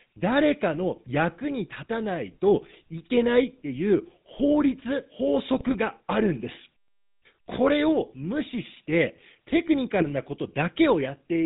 誰かの役に立たないといけないっていう法律、法則があるんです。これを無視してテクニカルなことだけをやってい